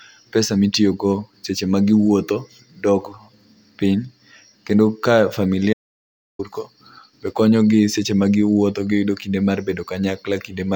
pesa mitiyo go seche ma giwuotho dok piny. Kendo ka familia nyamburko, be konyo gi seche ma giwuotho giyudo kinde mar bedo kanyakla, kinde